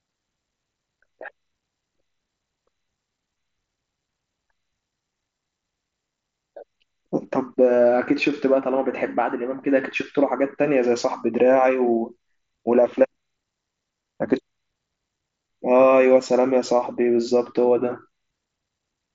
طب آه، اكيد شفت بقى طالما بتحب عادل امام كده اكيد شفت له حاجات تانية زي صاحب دراعي و... والافلام اكيد آه، ايوه سلام يا صاحبي بالظبط هو ده